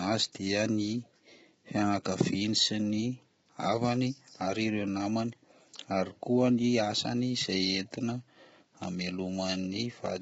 azy dia ny fianakaviny sy ny havany ary ireo namany ary koa ny asany izay entina hameloma an'ny vady